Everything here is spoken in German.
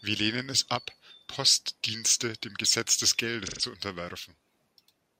Wir lehnen es ab, Postdienste dem Gesetz des Geldes zu unterwerfen.